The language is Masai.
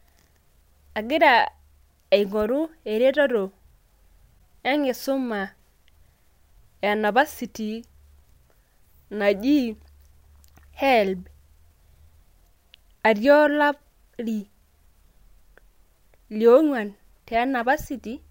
agira aing'oru eretoto e anapasiti naji helb. atii olari liong'uan te anapasiti,